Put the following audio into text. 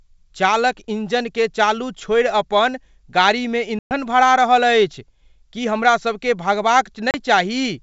चालक इंजनकेँ चालू छोड़ि अपन गाड़ीमे ईंधन भरा रहल अछि। की हमरा सभकेँ भागबा क नहि चाही?